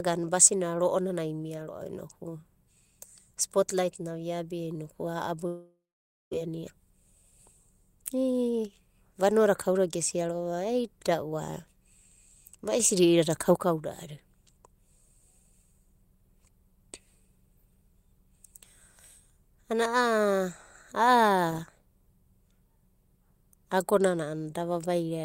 a'a basi na ro'onanai imia ro'ava inoku spot lait na viabi inoku a'a abuna vigu'ena. Vanua da kaudada gesia ro'ava aida'uai va'isidi i'idada kaukauda a'adina. Ana a'a agonana a'ana da vavairearea